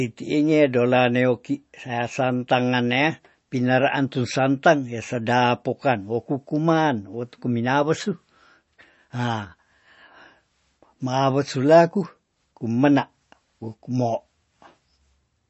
iti engedola neoki seasan tangan neah pinaraan tu santang e sedap pokan wokukuman wotuku minawesuh hah, mawesulaku kumena hukumo,